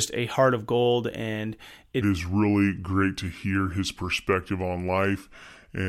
a heart of gold and it is really great to hear his perspective on life. And